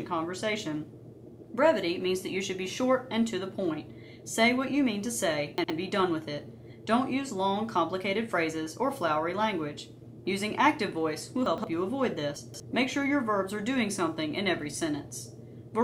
conversation. Brevity means that you should be short and to the point. Say what you mean to say and be done with it. Don't use long, complicated phrases or flowery language. Using active voice will help you avoid this. Make sure your verbs are doing something in every sentence.